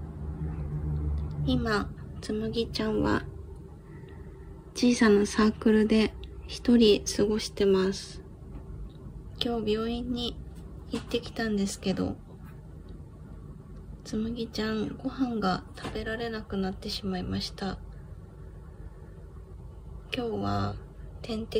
今つむぎちゃんは小さなサークルで一人過ごしてます今日病院に行ってきたんですけどつむぎちゃんご飯が食べられなくなってしまいました今日は点